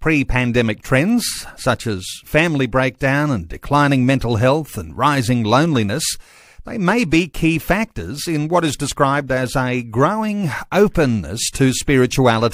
pre pandemic trends such as family breakdown and declining mental health and rising loneliness, they may be key factors in what is described as a growing openness to spirituality